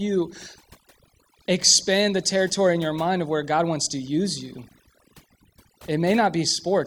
you expand the territory in your mind of where God wants to use you. It may not be sports,